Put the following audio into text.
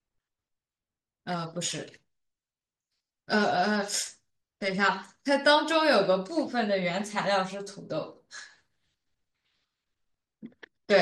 呃，不是，呃呃，等一下，它当中有个部分的原材料是土豆，